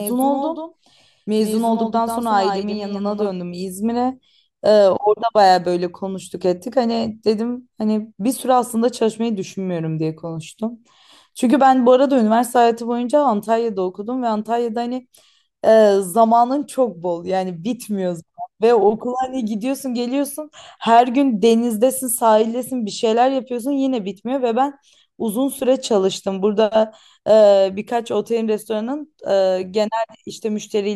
mezun oldum. Mezun olduktan sonra ailemin yanına döndüm İzmir'e. Ee, orada baya böyle konuştuk ettik. Hani dedim hani bir süre aslında çalışmayı düşünmüyorum diye konuştum. Çünkü ben bu arada üniversite hayatı boyunca Antalya'da okudum ve Antalya'da hani e, zamanın çok bol yani bitmiyor zaman. Ve okula hani gidiyorsun geliyorsun her gün denizdesin sahildesin bir şeyler yapıyorsun yine bitmiyor ve ben uzun süre çalıştım. Burada e, birkaç otelin restoranın e, işte müşteri